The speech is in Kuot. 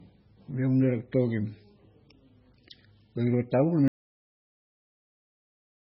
maiong mila taktogim. Pa iro tavuk laman